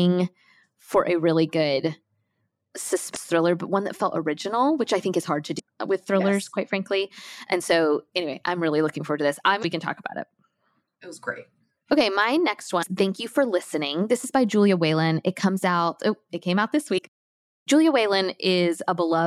for a really good suspense thriller, but one that felt original, which I think is hard to uh, with thrillers, yes. quite frankly. And so, anyway, I'm really looking forward to this. I'm we can talk about it. It was great. Okay, my next Thank You for Listening. This is by Julia Whelan. It comes out, oh, it came out this week. Julia Whelan is a beloved